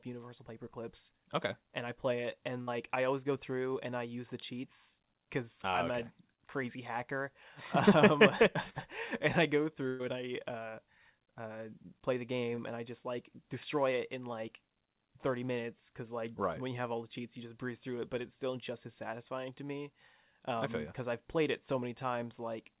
Universal Paperclips. Okay. And I play it and like I always go through and I use the cheats cuz uh, ah, I'm okay. a crazy hacker. Um, and I go through and I uh, uh, play the game and I just like destroy it in like 30 minutes cuz like right. when you have all the cheats you just breeze through it, but it's still just as satisfying to me. Um, because I've played it so many times like